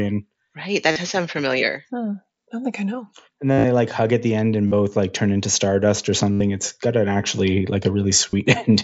Right. That does sound familiar. Huh. I don't think I know. And then they like hug at the end and both like turn into stardust or something. It's got an actually like a really sweet